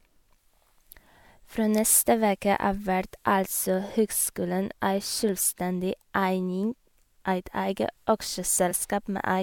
Frå neste veke av vert altså høgskulen ei sjølvstendig eining, eit eige aksjeselskap med